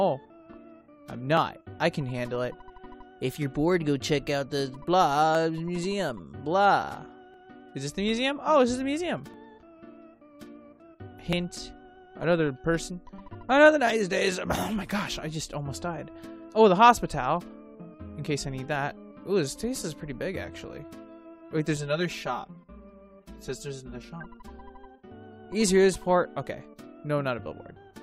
I'm not. I can handle it. If you're bored, go check out the Blah Museum. Blah. Is this the museum? Oh, is this the museum? Hint. Another person. Another nice days. Oh my gosh, I just almost died. Oh, the hospital. In case I need that. Ooh, this place is pretty big, actually. Wait, there's another shop. It says there's another shop. Easier is port. Okay. No, not a billboard.